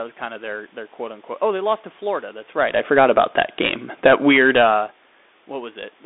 was kind of their their quote unquote. Oh, they lost to Florida. That's right. I forgot about that game. That weird. Uh, what was it?